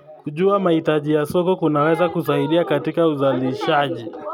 Kujua mahitaji ya soko kunaweza kusaidia katika uzalishaji.